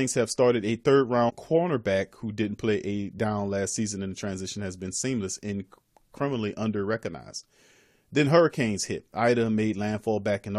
Saints have started a third round cornerback who didn't play a down last season in the transition has been seamless and criminally under recognized. Then hurricanes hit. Ida made landfall back in